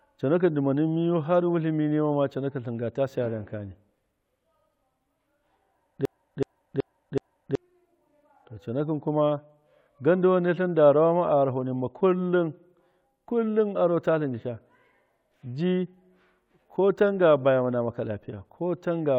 coonaki ndimadi miya har wuti mi nimamu coonaki tlinga ta saa raankari do to coonaki kama gandi ne rawama sharono nima kullum kullun arotatim jiika rdii kotonga bayama na makana tlafigs ko tongas